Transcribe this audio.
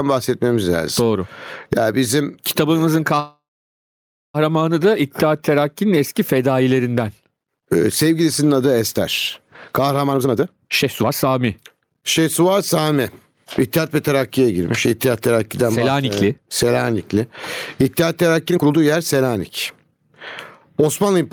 bahsetmemiz lazım. Doğru. Ya yani bizim kitabımızın kahramanı da İttihat Terakki'nin eski fedailerinden. E, sevgilisinin adı Ester. Kahramanımızın adı Şeyh Suvar Sami. Şeyh Suvar Sami. İttihat ve Terakki'ye girmiş. İttihat Terakki'den Selanikli. Bahsediyor. Selanikli. İttihat Terakki'nin kurulduğu yer Selanik. Osmanlı